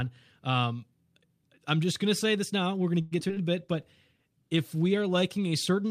Um, I'm just going to say this now. We're going to get to it in a bit, but if we are liking a certain